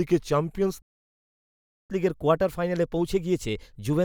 দিকে চ্যাম্পিয়ন্স লিগের কোয়ার্টার ফাইনালে পৌঁছে গিয়েছে,